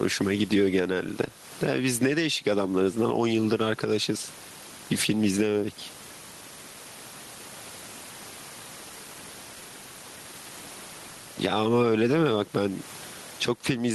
hoşuma gidiyor genelde. De biz ne değişik adamlarız lan On yıldır arkadaşız. Bir film izlemedik. Ya ama öyle deme bak ben çok film